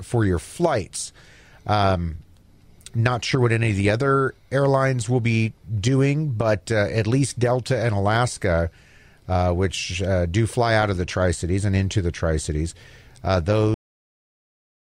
for your flights. Um, not sure what any of the other airlines will be doing, but uh, at least Delta and Alaska, uh, which uh, do fly out of the Tri Cities and into the Tri Cities, uh, those